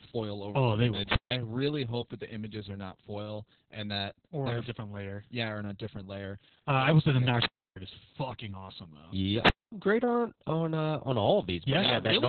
foil over oh, the they image. I really hope that the images are not foil and that or they're a different layer. Yeah, or in a different layer. Uh, um, I will say the yeah. is fucking awesome though. Yeah. great art on uh, on all of these. But yeah, yeah, yeah that really?